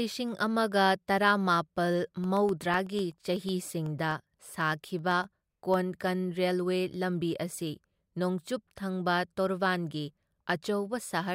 ꯂꯤꯁꯤꯡ ꯑꯃꯒ ꯇꯔꯥꯃꯥꯄꯜ ꯃꯧꯗ꯭ꯔꯥꯒꯤ ꯆꯍꯤꯁꯤꯡꯗ ꯁꯥꯈꯤꯕ ꯀꯣꯟꯀꯟ ꯔꯦꯜꯋꯦ ꯂꯝꯕꯤ ꯑꯁꯤ ꯅꯣꯡꯆꯨꯞ ꯊꯪꯕ ꯇꯣꯔꯕꯥꯟꯒꯤ ꯑꯆꯧꯕ